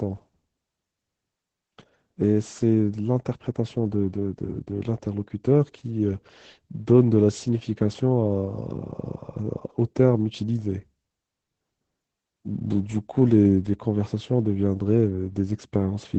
temps. Et c'est l'interprétation de, de- de- de l'interlocuteur qui euh, donne de la signification à- à- aux termes utilisés. Du du coup, les, les conversations deviendraient euh, des expériences